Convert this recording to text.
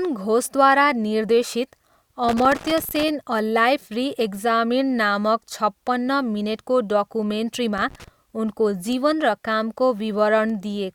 घोषद्वारा निर्देशित 'Amartya Sen a life reexamined' नामक छपन्न मिनेटको डकुमेन्ट्रीमा उनको जीवन र कामको विवरण दिइएको